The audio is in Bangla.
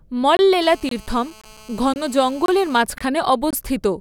মল্লেলা তীর্থম ঘন জঙ্গলের মাঝখানে অবস্থিত।